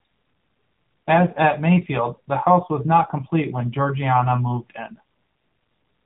As at Mayfield, the house was not complete when Georgiana moved in.